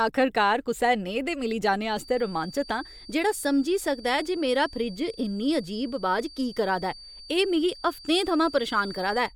आखरकार कुसै नेहे दे मिली जाने आस्तै रोमांचत आं जेह्ड़ा समझी सकदा ऐ जे मेरा फ्रिज इन्नी अजीब अबाज की करा दा ऐ एह् मिगी हफ्तें थमां परेशान करा दा ऐ!